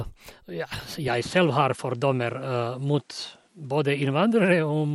Ja, så jeg selv har fordommer mot både innvandrere og